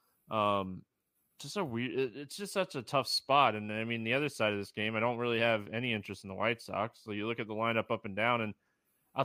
um, just a weird, it's just such a tough spot. And I mean, the other side of this game, I don't really have any interest in the White Sox. So you look at the lineup up and down, and